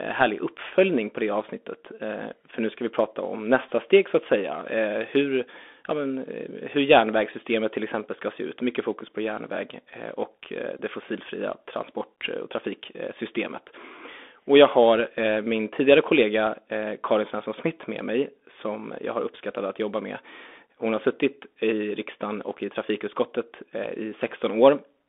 härlig uppföljning på det avsnittet. För nu ska vi prata om nästa steg så att säga. Hur, ja, men, hur järnvägssystemet till exempel ska se ut. Mycket fokus på järnväg och det fossilfria transport och trafiksystemet. Och jag har min tidigare kollega Karin Svensson Smith med mig som jag har uppskattat att jobba med. Hon har suttit i riksdagen och i trafikutskottet i 16 år